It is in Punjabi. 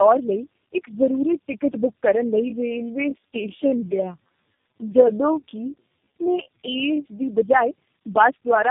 ਲਈ ਇੱਕ ਜ਼ਰੂਰੀ ਟਿਕਟ ਬੁੱਕ ਕਰਨ ਲਈ ਰੇਲਵੇ ਸਟੇਸ਼ਨ ਗਿਆ ਜਦੋਂ ਕੀ ਮੈਂ ਇਸ ਦੀ ਬਜਾਏ ਬੱਸ ਦੁਆਰਾ